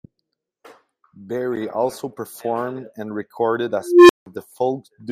Berri also performed and recorded as of the folk